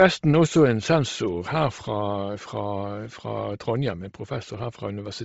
forresten også en sensor her fra fra fra Trondhjem, en professor her fra universitetet,